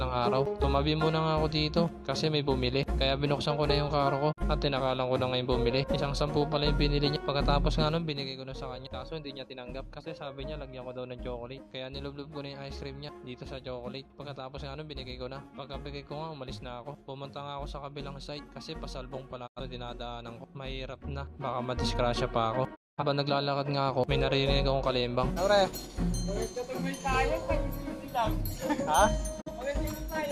ng araw. Tumabi muna nga ako dito kasi may bumili. Kaya binuksan ko na yung karo ko at tinakalan ko na ngayon bumili. Isang sampu pala yung binili niya. Pagkatapos nga nun binigay ko na sa kanya kaso hindi niya tinanggap kasi sabi niya lagyan ko daw ng chocolate. Kaya nilublob ko na yung ice cream niya dito sa chocolate. Pagkatapos nga nun binigay ko na. Pagkabigay ko nga umalis na ako. Pumunta nga ako sa kabilang side kasi pasalbong pala ito dinadaanan ko. Mahirap na baka madiskrasya pa ako. habang naglalakad nga ako may naririnig akong kalimbang. Aure! Tuloy-tuloy tayo! Parang pansili lang. Ha? Maganda yung parang